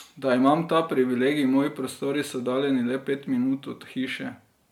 Da, imam ta privilegij, moji prostori so oddaljeni le pet minut od hiše.